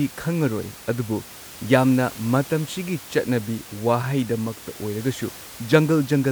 ꯈꯪꯉꯔꯣꯏ ꯑꯗꯨꯕꯨ ꯌꯥꯝꯅ ꯃꯇꯝꯁꯤꯒꯤ ꯆꯠꯅꯕꯤ ꯋꯥꯍꯩꯗꯃꯛꯇ ꯑꯣꯏꯔꯒꯁꯨ ꯖꯪꯒꯜ ꯖꯪꯒꯜ